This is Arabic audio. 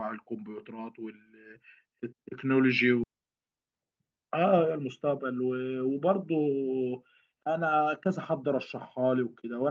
الكمبيوترات والتكنولوجي و... اه المستقبل و... وبرضو انا كذا حد رشحها لي وكده وانا